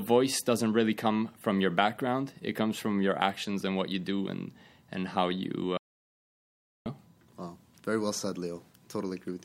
voice doesn't really come from your background; it comes from your actions and what you do and and how you know. Wow, very well said, Leo. Totally agree with